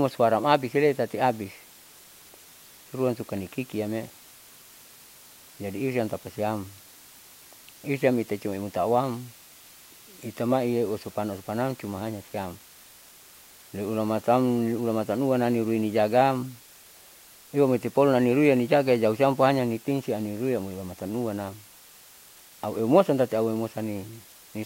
suara abisile tati abis ruan tukani kikitamee jadi iusiam tapasiam iusiam cumaiteunimoto auam itamai yeuusupan usupanam cumahanyasiam loiulmataam niulamata luana rinui nijagaam ewanatipolun imairui ianijaga nijauiham pohanya nisimta lhurui lahulamata ruanam aueumosan tati auewumosan lani